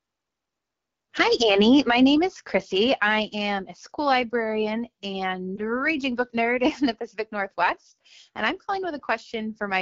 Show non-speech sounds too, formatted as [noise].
Hi, Annie. My name is Chrissy. I am a school librarian and raging book nerd [laughs] in the Pacific Northwest. And I'm calling with a question for my